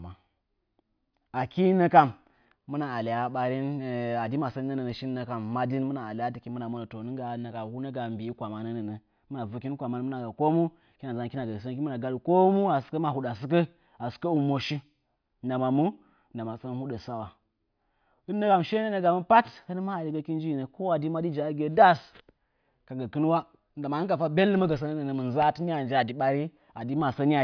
Akɨ nə kam hɨmɨ na alya ɓarin, madin a ɗi bariye shi hɨmɨna monəkin hunə ga. Hɨnuna vakin kwaman, hɨmɨna monəkin hunə ga mbɨ kwamanə nəə. Hɨkina gadɨ hɨkina gə komu. Hɨmɨna gadɨ ko mu a sɨkə mahuɗa sɨkə ndama mu ndama sən huɗə sana. Hɨmɨ nahan shinə nəə gamɨn hush, hɨn mə a digəkin njinə. ko a di madi jəigɨye da'as ka gakɨn wa, kuma hɨn ka fa belɗumə gə sənə nəə ndama mɨnza'a tin wə nji a di ɓari, a di masəni